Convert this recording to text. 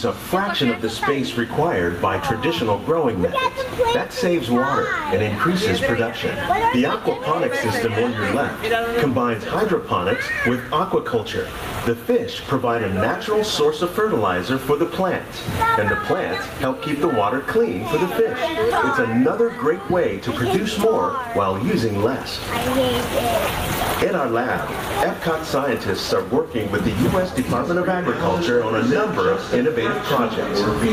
a fraction of the space required by traditional growing methods. That saves water and increases production. The aquaponic system on your left combines hydroponics with aquaculture. The fish provide a natural source of fertilizer for the plants, and the plants help keep the water clean for the fish. It's another great way to produce more while using less. In our lab, Epcot scientists are working with the U.S. Department of Agriculture on a number of innovative projects.